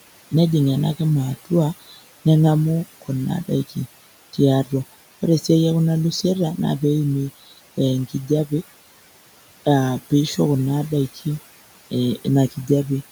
nejing ena kima atua nen'agamu kuna kudaiki tiatua ore esiai ekuna lusieta naa pee eimie enkijiape aa peisho kuna daiki eee ina kijiape